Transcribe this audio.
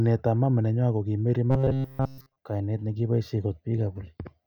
kainet ab mama nenywa koki Mary magdalene Francis kainet nekiposhei kot pik ab olik